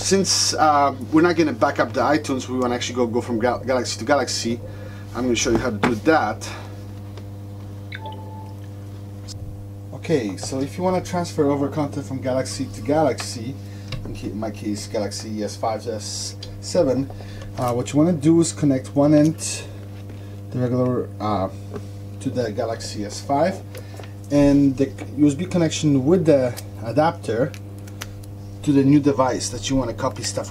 since uh, we're not going to back up the iTunes, we want to actually go, go from Gal Galaxy to Galaxy. I'm going to show you how to do that. Okay, so if you want to transfer over content from Galaxy to Galaxy, in my case Galaxy S5, S7, uh, what you want to do is connect one end, the regular, uh, to the Galaxy S5, and the USB connection with the adapter to the new device that you want to copy stuff